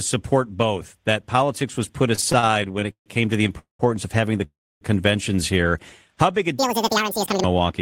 support both, that politics was put aside when it came to the importance of having the conventions here. How big a deal is it that the RNC is coming to Milwaukee?